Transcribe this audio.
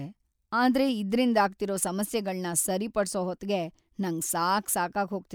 ಆದ್ರೆ ಇದ್ರಿಂದಾಗ್ತಿರೋ ಸಮಸ್ಯೆಗಳ್ನ ಸರಿಪಡ್ಸೋ ಹೊತ್ಗೇ ನಂಗ್‌ ಸಾಕ್ಸಾಗ್‌ಹೋಗ್ತಿದೆ.